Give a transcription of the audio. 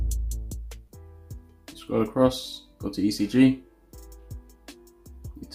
Scroll across, go to ECG, you